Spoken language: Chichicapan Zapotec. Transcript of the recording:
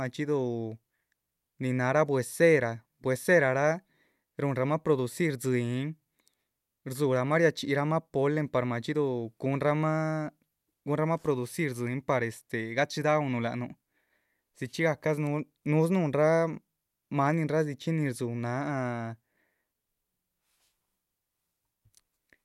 madxiduh nin náharra bwe´cera, bwe´ceraraa núhunramah producir dzíyin rdzúhuramah riachxíyhramah polen. par madxíduh guhunramah, guhunramah producir dzíyin, par este gachidáhunuh lac nuh, dzichxpigah cah núhu snuhunrah maaninra dzichxí nin rzúhu náha